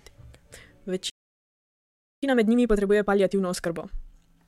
Večina med njimi potrebuje paliativno oskrbo.